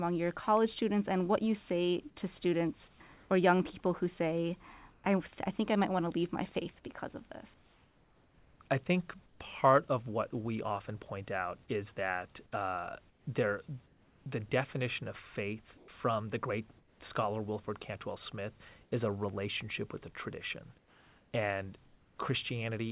among your college students and what you say to students or young people who say, I, th- I think I might want to leave my faith because of this. I think part of what we often point out is that uh, there, the definition of faith from the great scholar Wilfred Cantwell Smith is a relationship with a tradition, and Christianity